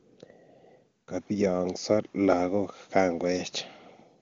Kabiongso lagook kangoech